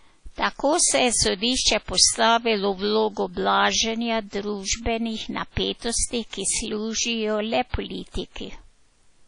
Tako se je sodišče postavilo v vlogo blaženja družbenih napetosti, ki služijo le politiki.